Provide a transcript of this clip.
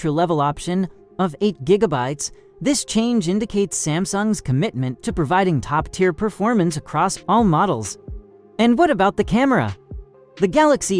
entry-level option of 8GB, this change indicates Samsung's commitment to providing top-tier performance across all models. And what about the camera? The Galaxy